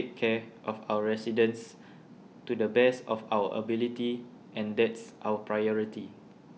care of our residents to the best of our ability and that's our priority